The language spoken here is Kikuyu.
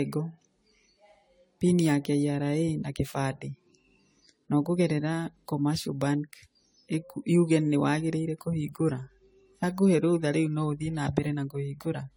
PIN ya KRA na kĩbandĩ na ũkũgerera Commercial Bank, yuge nĩwagĩrĩire kũhingũra. Yakũhe rũtha rĩu no ũthiĩ na mbere na kũhingũra